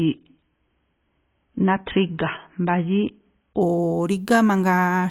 nathriga̱ mbayííꞌ o̱o̱ rígá mangaa